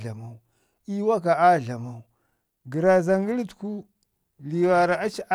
dlaman, i waka aa dlaman. Gərrəzan gəri təku bi warra aci